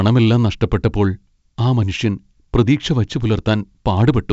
പണമെല്ലാം നഷ്ടപ്പെട്ടപ്പോൾ ആ മനുഷ്യൻ പ്രതീക്ഷ വച്ചുപുലർത്താൻ പാടുപെട്ടു